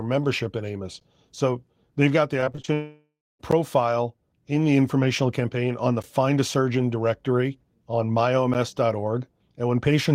membership in AAOMS. So they've got the opportunity profile in the informational campaign on the Find a Surgeon directory on myoms.org. And when patients